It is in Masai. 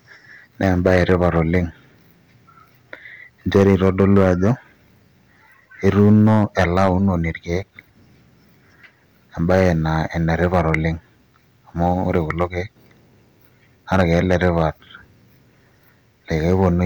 naa embaye etipat oleng' nchere itodolua ajo etuuno ele aunoni irkeek embaye naa enetipat oleng' amu ore kulo keek naa irkeek letipat laa keponu